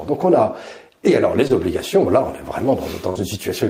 Donc Et alors les obligations, là, on est vraiment dans, une situation